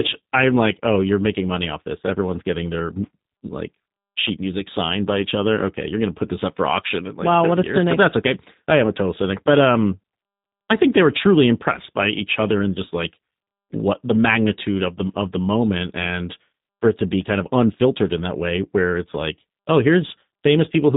which I'm like, oh, you're making money off this. Everyone's getting their like sheet music signed by each other. Okay, you're gonna put this up for auction in like wow, what a years, cynic. but that's okay. I am a total cynic, but um, I think they were truly impressed by each other and just like what the magnitude of the of the moment and for it to be kind of unfiltered in that way, where it's like, oh, here's famous people who